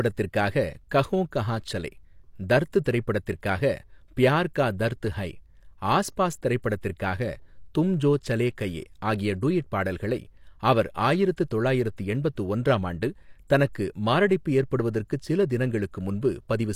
திரைப்படத்திற்காக கஹோ கஹான் சலே, தர்த் திரைப்படத்திற்காக ப்யார் கா தர்த் ஹை, ஆஸ் பாஸ் திரைப்படத்திற்காக தும் ஜோ சலே கயே ஆகிய டூயட் பாடல்களை அவர் ஆயிரத்து தொள்ளாயிரத்து எண்பத்து ஒன்றாம் ஆண்டு தனக்கு மாரடைப்பு ஏற்படுவதற்குச் சில நாட்களுக்கு முன்பு பதிவு